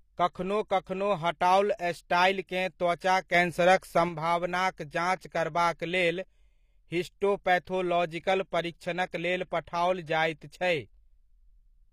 कखनो कखनो हटाओल स्टाइकेँ त्वचा कैंसरक सम्भावनाक जाँच करबाक लेल हिस्टोपैथोलॉजिकल परीक्षणक लेल पठाओल जाइत छै।